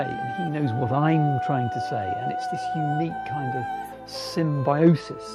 and he knows what I'm trying to say, and it's this unique kind of symbiosis